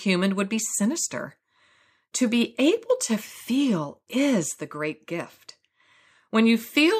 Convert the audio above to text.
human would be sinister. To be able to feel is the great gift. When you feel